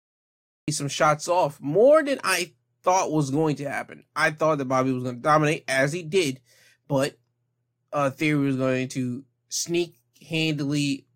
some shots off more than I thought was going to happen. I thought that Bobby was going to dominate as he did, but uh, Theory was going to sneak handily